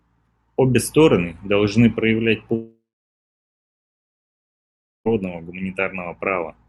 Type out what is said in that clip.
Обе стороны должны проявлять международного гуманитарного права.